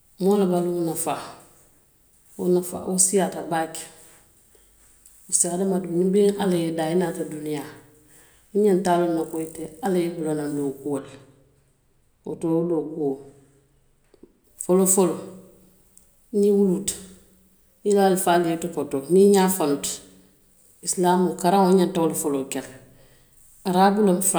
Moo la baluo nafaa, wo siyaata baake. Pareke hadamadiŋ niŋ ala ye i daa i naata duniyaa i ñanta a loŋ na ko ala ye i bula naŋ dookuo le la, woto wo dookuo. Foloo foloo, niŋ i wulita a ñanta i la alifaalu topotoo la, niŋ i ñaa fanuta. Lisilaamoo, karaŋo i ñanta wo le foloo kee la. Araboo,